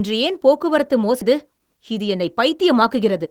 இன்று ஏன் போக்குவரத்து மோசமாக இருக்கிறது, இது என்னை பைத்தியமாக்குகிறது!